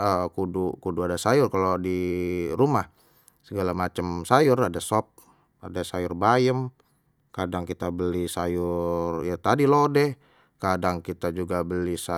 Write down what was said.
kudu kudu ada sayur kalau di rumah segala macem sayur ada sop, ada sayur bayam, kadang kita beli sayur ya tadi lodeh, kadang kita juga beli